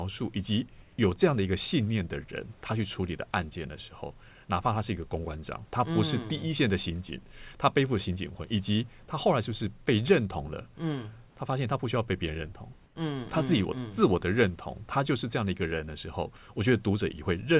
述以及有这样的一个信念的人，他去处理的案件的时候，哪怕他是一个公关长，他不是第一线的刑警，他背负刑警魂，以及他后来就是被认同了，嗯。他发现他不需要被别人认同，嗯，他自己我自我的认同，他就是这样的一个人的时候，我觉得读者也会